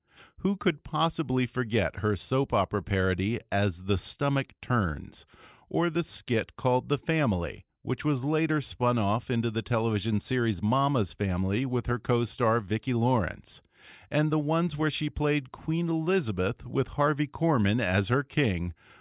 Who could possibly forget her soap opera parody as The Stomach Turns, or the skit called The Family, which was later spun off into the television series Mama's Family with her co star Vicki Lawrence, and the ones where she played Queen Elizabeth with Harvey Korman as her king,